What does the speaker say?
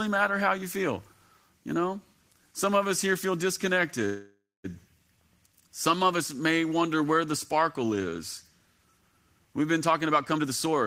matter how you feel, you know? Some of us here feel disconnected. Some of us may wonder where the sparkle is. We've been talking about coming to the source.